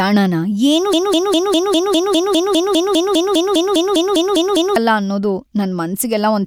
ತಾಣನ ಏನೂ ಅನ್ನೋದು ನನ್‌ ಮನ್ಸಿಗೆಲ್ಲ